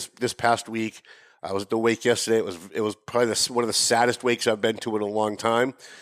this past week. I was at the wake yesterday. It was it was probably the, one of the saddest wakes I've been to in a long time.